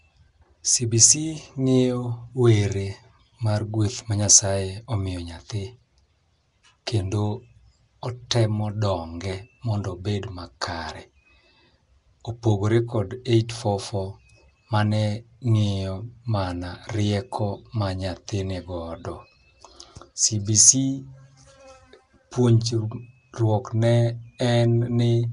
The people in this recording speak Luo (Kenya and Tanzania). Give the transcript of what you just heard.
CBC ng'iyo were mar gweth ma Nyasaye omiyo nyathi kendo kotemo donge mondo obed makare . Kopogore kod eight four four mane ng'iyo mana rieko ma nyathi ni godo, CBC puonjruok ne